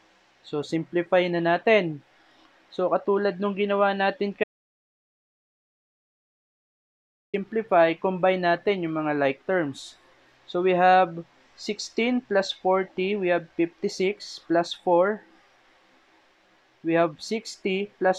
So, simplify na natin. So, katulad nung ginawa natin isimplify, combine natin yung mga like terms. So, we have 16 plus 40, we have 56 plus 4 we have 60 plus